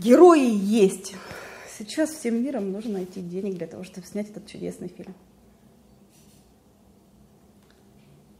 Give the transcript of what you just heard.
герои есть. Сейчас всем миром нужно найти денег для того, чтобы снять этот чудесный фильм.